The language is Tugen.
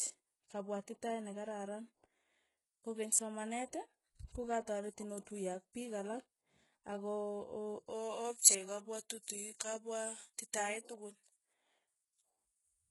kapwatitaet ne kararan, kokeny somanet ko kataretin otuye ak piik alak ako o- o- opchei kapwatuti kapwatitae tukul.